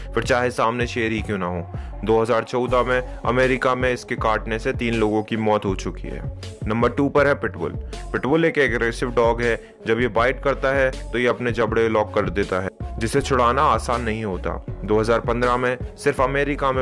फिर चाहे सामने शेर ही क्यों ना हो 2014 में अमेरिका में इसके काटने से तीन लोगों की मौत हो चुकी है नंबर टू पर है पिटबुल पिटबुल एक एग्रेसिव डॉग है जब ये बाइट करता है तो ये अपने जबड़े लॉक कर देता है जिसे छुड़ाना आसान नहीं होता 2015 में सिर्फ अमेरिका में